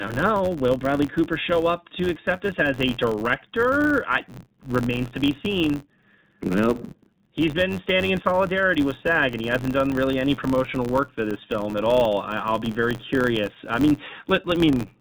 don't know. Will Bradley Cooper show up to accept this as a director? I, remains to be seen. Well, he's been standing in solidarity with SAG, and he hasn't done really any promotional work for this film at all. I, will be very curious. I mean, let, let mean